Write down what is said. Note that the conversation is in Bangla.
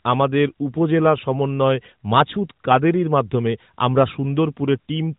আমাদের উপজেলা সমন্বয় মাছঊদ কাদেরীর মাধ্যমে আমরা সুন্দরপুরে টিম